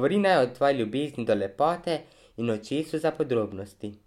Govori naj o tvoji ljubezni do lepote in očesu za podrobnosti.